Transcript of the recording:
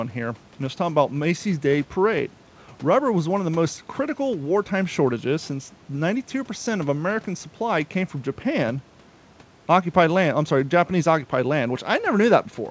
on here, and it's talking about Macy's Day Parade. Rubber was one of the most critical wartime shortages since 92% of American supply came from Japan, occupied land. I'm sorry, Japanese occupied land, which I never knew that before.